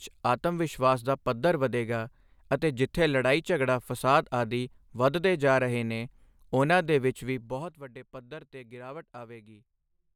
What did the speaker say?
ਆਤਮ ਵਿਸ਼ਵਾਸ ਦਾ ਪੱਧਰ ਵਧੇਗਾ ਅਤੇ ਜਿੱਥੇ ਲੜਾਈ ਝਗੜਾ ਫਸਾਦ ਆਦਿ ਵੱਧਦੇ ਜਾ ਰਹੇ ਨੇ ਉਹਨਾਂ ਦੇ ਵਿੱਚ ਵੀ ਬਹੁਤ ਵੱਡੇ ਪੱਧਰ 'ਤੇ ਗਿਰਾਵਟ ਆਵੇਗੀ